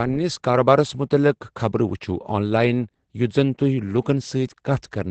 پننِس كاربارس متعلق خبرٕ وُچھِو آن لاین یُتھ زن تۄہۍ لوٗكن سۭتۍ كتھ كرنہٕ